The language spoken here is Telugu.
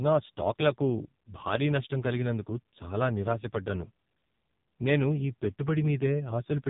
నా స్టాక్లకు భారీ నష్టం కలిగినందుకు చాలా నిరాశ పడ్డాను. నేను ఈ పెట్టుబడి మీదే ఆశలు